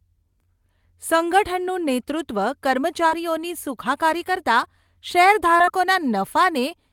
સંગઠનનું નેતૃત્વ કર્મચારીઓની સુખાકારી કરતાં શેરધારકોના નફાને